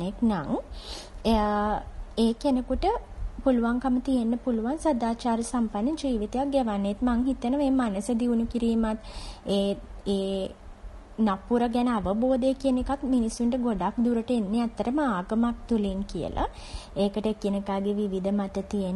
කෙනෙක් නම් ඒ කෙනෙකුට පුළුවන්කම තියෙන්න පුළුවන් සදාචාරසම්පන්න ජීවිතයක් ගෙවන්න. ඒත් මං හිතනවා ඒ මනස දියුණු කිරීමත් ඒ නපුර ගැන අවබෝධය කියන එකත් මිනිස්සුන්ට ගොඩක් දුරට එන්නේ ඇත්තටම ආගමක් තුළින් කියලා. ඒකට එකිනෙකාගේ විවිධ මත තියෙන්න